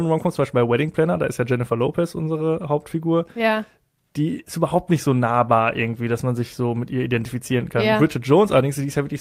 Romcoms, zum Beispiel bei Wedding Planner, da ist ja Jennifer Lopez unsere Hauptfigur. Ja. Die ist überhaupt nicht so nahbar irgendwie, dass man sich so mit ihr identifizieren kann. Ja. Bridget Jones allerdings, die ist ja wirklich